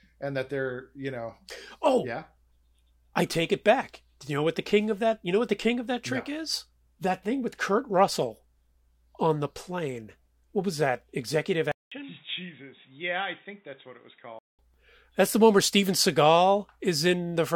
and that they're you know oh yeah i take it back do you know what the king of that you know what the king of that trick no. is that thing with kurt russell on the plane what was that executive action jesus yeah i think that's what it was called that's the one where steven seagal is in the